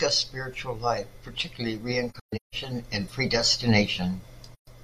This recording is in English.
spiritual life, particularly reincarnation and predestination.